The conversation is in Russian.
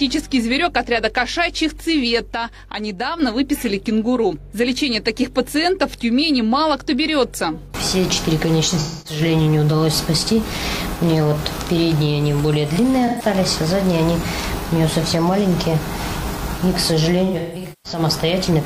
экзотический зверек отряда кошачьих цвета. А недавно выписали кенгуру. За лечение таких пациентов в Тюмени мало кто берется все четыре конечности, сожалению, не удалось спасти. У нее вот передние они более длинные остались, а задние они у нее совсем маленькие. И, к сожалению, двигаться самостоятельно,